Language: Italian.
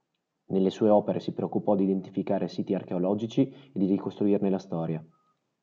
Nelle sue opere si preoccupò di identificare siti archeologici e di ricostruirne la storia.